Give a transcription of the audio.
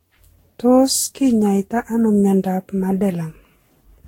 Tos kinyaita ano miondap Madelung.?